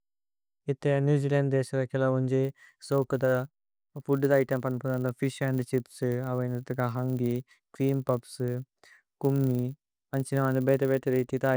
ഇഥേ New Zealand ദേസത കേല ഉന്ജേ। സോകത ഫുദ്ദ ദൈഥന പനുപുനന്ദ ഫിശ് അന്ദ്। ഛിപ്സ് അബൈനതുക ഹന്ഗി ച്രേഅമ് പുഫ്ഫ്സ് കുമ്മി। അന്ഛിന ബേത ബേത രേഇഥിത